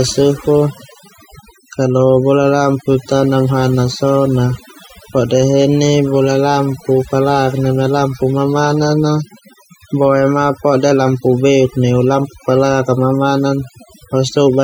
makasufu kalau bola lampu ta namhan so na pode heni bola lampu palak neme lampu mamanan a boema pode lampu beuk neu lampu palak a mamanan ho sob'a